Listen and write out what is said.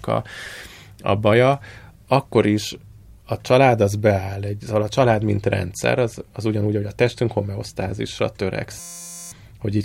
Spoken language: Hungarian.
a, a baja, akkor is a család az beáll, egy, szóval a család mint rendszer, az, az ugyanúgy, hogy a testünk homeosztázisra törekszik hogy itt